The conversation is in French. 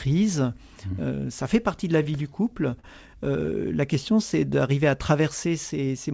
crise. Mmh. Euh, ça fait partie de la vie du couple. Euh, la question c'est d'arriver à traverser ces,